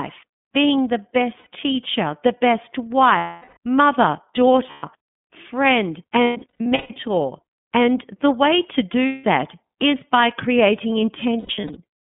being the best teacher, the best wife, mother, daughter, friend, and mentor. And the way to do that is by creating intention.